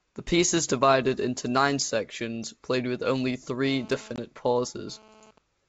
The piece is divided into nine sections played with only three definite pauses.